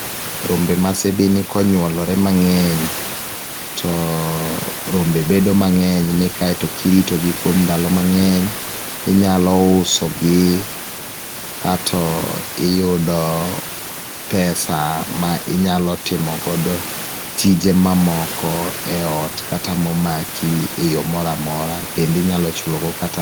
rombe ma sibini konyuolore mang'eny. Rombe bet mang'eny ni kaeto kiritogi kuom ndalo mang'eny inyalo usogi kato iyudo pesa ma inyalo timogodo tije mamoko e ot kata momaki e yo moramora. Bendinyalo chulogo kata